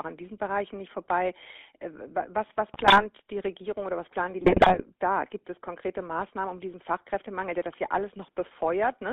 auch an diesen Bereichen nicht vorbei. Äh, was, was plant die Regierung oder was planen die Länder da? Gibt es konkrete Maßnahmen, um diesen Fachkräftemangel, der das hier alles noch befeuert, ne?